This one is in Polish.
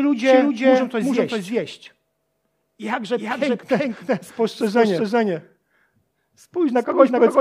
ci ludzie muszą coś zjeść. Jakże piękne spostrzeżenie. Spójrz na kogoś,